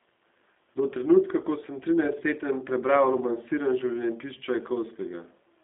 Do trenutka, ko sem trinajstleten prebral romansiran življenjepis Čajkovskega.